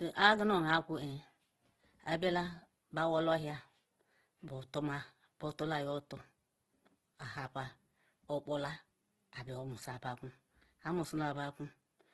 Kpa aga nuru ekwu bu Ibiala beusala ohia betuma betuya tu ahapua okpola abia omusha Ibekwu amushila Ibekuvu